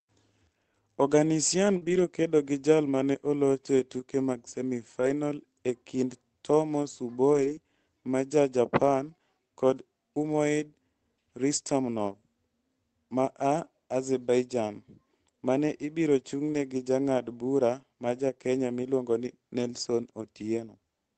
Oganisyan biro kedo gi jal ma ne olocho e tuke mag semi-final e kind Tomo Tsuboi ma Ja-Japan kod Umoid Rystamnov ma Azerbaijan, ma ne ibiro chung'ne gi jang'ad bura ma Ja-Kenya miluongo ni Nelson Otieno.